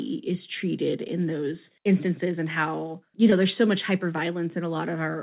is treated in those instances and how, you know, there's so much hyper-violence in a lot of our